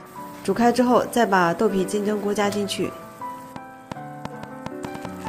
煮开之后，再把豆皮、金针菇加进去，